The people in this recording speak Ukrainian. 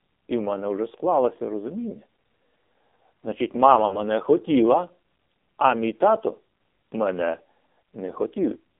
і в мене вже склалося розуміння. Значить, мама мене хотіла, а мій тато мене не хотів.